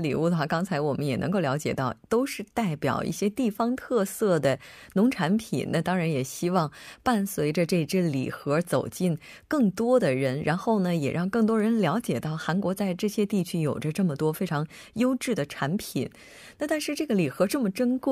礼物的话，刚才我们也能够了解到，都是代表一些地方特色的农产品。那当然也希望伴随着这支礼盒走进更多的人，然后呢，也让更多人了解到韩国在这些地区有着这么多非常优质的产品。那但是这个礼盒这么珍